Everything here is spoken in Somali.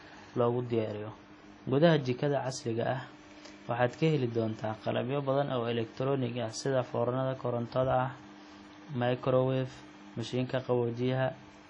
loogu diyaariyo. Gudaha jikada casriga ah waxaad ka heli doontaa qalabyo badan oo elektaroonik ah sida foornada korontada ah, microwave, mashiinka qaboojiyaha,